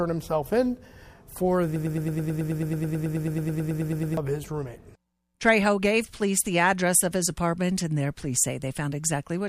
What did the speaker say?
himself in for of his roommate. Trejo gave police the address of his apartment, and there police say they found exactly what